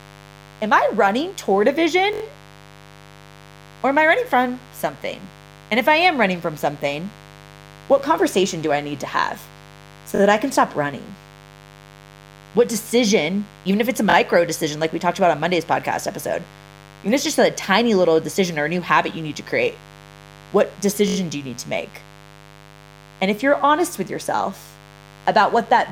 am I running toward a vision? Or am I running from something? And if I am running from something, what conversation do I need to have so that I can stop running? What decision, even if it's a micro decision, like we talked about on Monday's podcast episode, even if it's just a tiny little decision or a new habit you need to create, what decision do you need to make? And if you're honest with yourself about what that